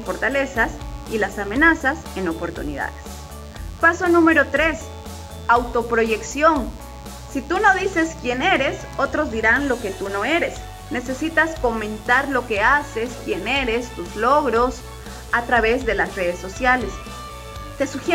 fortalezas y las amenazas en oportunidades. Paso número 3. Autoproyección. Si tú no dices quién eres, otros dirán lo que tú no eres. Necesitas comentar lo que haces, quién eres, tus logros, a través de las redes sociales. Te sugiero